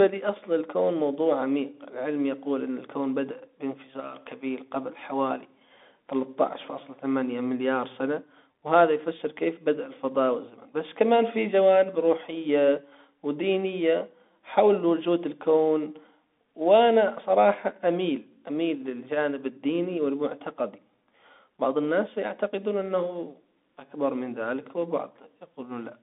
لأصل الكون موضوع عميق العلم يقول ان الكون بدأ بانفجار كبير قبل حوالي ثلاثة عشر فاصلة ثمانية مليار سنة وهذا يفسر كيف بدأ الفضاء والزمان بس كمان في جوانب روحية ودينية حول وجود الكون وانا صراحة اميل اميل للجانب الديني والمعتقدي بعض الناس يعتقدون انه اكبر من ذلك وبعض يقولون لا